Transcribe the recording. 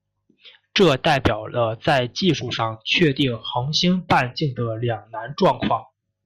这代表了在技术上确定恒星半径的两难状况。